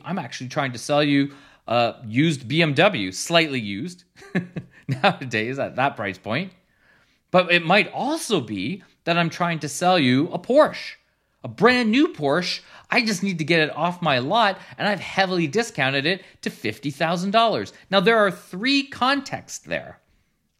I'm actually trying to sell you uh, used BMW, slightly used nowadays at that price point. But it might also be that I'm trying to sell you a Porsche, a brand new Porsche. I just need to get it off my lot, and I've heavily discounted it to $50,000. Now, there are three contexts there.